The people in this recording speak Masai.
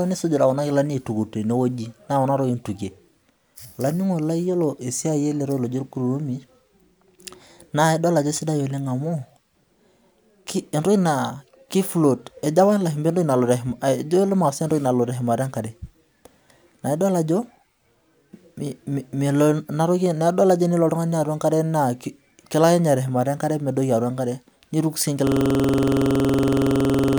egira, olaininingoni lai iyolo esiai eletoki oji orgururumi na entoki nalo shumata enkare na idol ajo enelo oltungani atua enkare na kelo akenye teshumata enkare nituk nkilani